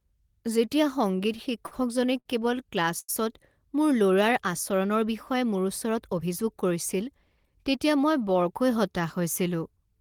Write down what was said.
যেতিয়া সংগীত শিক্ষকজনে কেৱল ক্লাছত মোৰ ল'ৰাৰ আচৰণৰ বিষয়ে মোৰ ওচৰত অভিযোগ কৰিছিল তেতিয়া মই বৰকৈ হতাশ হৈছিলোঁ।